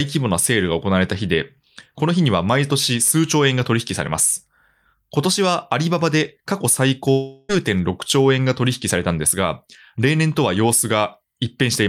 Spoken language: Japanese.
規模なセールが行われた日で、この日には毎年数兆円が取引されます。今年はアリババで過去最高9.6兆円が取引されたんですが、例年とは様子が一変してい